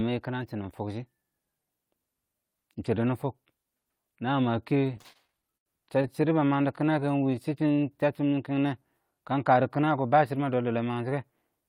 mɪ kɪnə ɪng shɪnɪn fʊkshɪ, ɪng shɪdo nɪ fʊk,nə mə kɛɛ, səsshɪn shɪrɪ bə məng dɪ kɪnə ke ɪng wɪɪ chɪcchɪn shəcchɪn ɪng wɪ kɪngnɛ, kəən ɪng kɛ dɪ kɪnə kɛ bə shɪdɔ bə dɔl-dɔl ɪng məngshɪ kɛ,